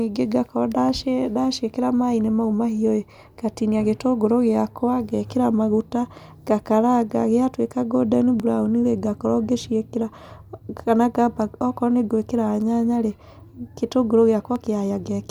nyingĩ ngakorwo ndaciĩkĩra maĩ-inĩ mau mahiũ ĩĩ, ngatinia gĩtũngũrũ gĩakwa, ngekĩra maguta, ngakaranga. Gĩatuĩka golden brown rĩ, ngakorwo ngĩciĩkĩra. Kana ngamba okorwo nĩ ngwĩkĩra nyanya rĩ, gĩtũngũrũ gĩakwa kĩahĩa ngekĩra